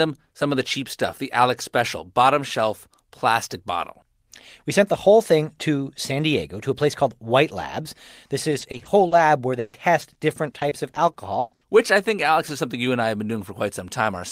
them some of the cheap stuff, the Alex Special, bottom shelf plastic bottle. We sent the whole thing to San Diego to a place called White Labs. This is a whole lab where they test different types of alcohol. Which I think, Alex, is something you and I have been doing for quite some time